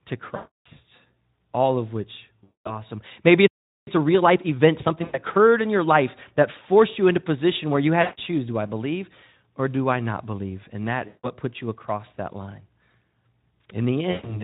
to Christ all of which awesome. Maybe it's a real life event, something occurred in your life that forced you into a position where you had choose do I believe or do I not believe? And that what put you across that line. In the end,